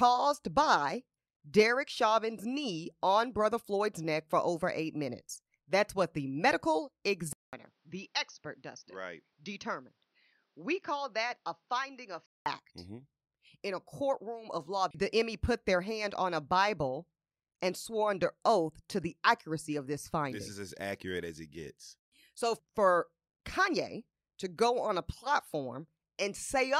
caused by Derek Chauvin's knee on Brother Floyd's neck for over eight minutes. That's what the medical examiner, the expert, Dustin, right. determined. We call that a finding of fact. Mm-hmm. In a courtroom of law, the ME put their hand on a Bible and swore under oath to the accuracy of this finding. This is as accurate as it gets. So for Kanye to go on a platform and say